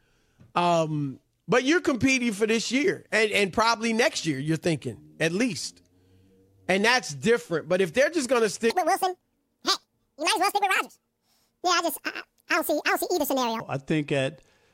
Um, but you're competing for this year and, and probably next year, you're thinking, at least. And that's different. But if they're just going to stick with Wilson, heck, you might as well stick with Rodgers. Yeah, I just I I don't see I don't see either scenario. I think at